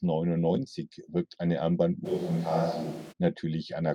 zweitausendneunundneunzig wirkt eine Armbanduhr von Casio natürlich